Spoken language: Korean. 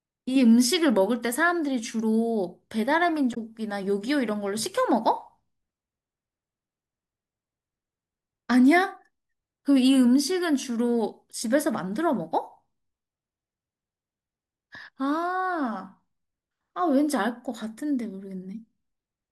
이 음식을 먹을 때 사람들이 주로 배달의 민족이나 요기요 이런 걸로 시켜 먹어? 아니야? 그럼 이 음식은 주로 집에서 만들어 먹어? 아, 아 왠지 알 것 같은데 모르겠네.